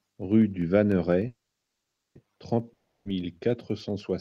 Rue du Vanneret, trente-neuf mille quatre cent soixante